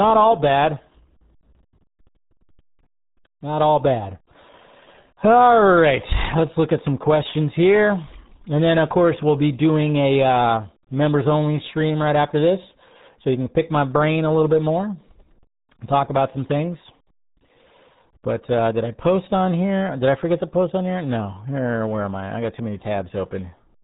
not all bad. Not all bad. All right, let's look at some questions here, and then of course we'll be doing a. Uh, members only stream right after this. So you can pick my brain a little bit more, talk about some things. But uh, did I post on here? Did I forget to post on here? No. Here, where am I? I got too many tabs open.